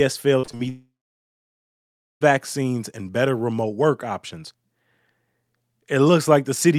failed to meet vaccines and better remote work options. It looks like the city